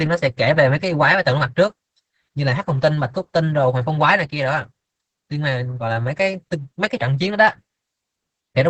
tiên nó sẽ kể về mấy cái yêu quái mà từng đối mặt trước như là hắc hồng tinh bạch cốt tinh rồi hoàng phong quái này kia đó nhưng mà gọi là mấy cái tư- mấy cái trận chiến đó đó kể trong